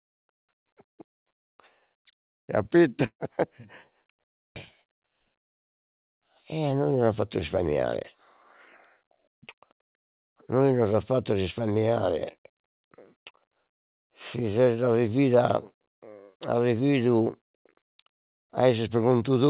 capito e e a nois nos at fattu risparmiare, nois nos at fattu risparmiare, si ses arrividu arrividu a esser pro contu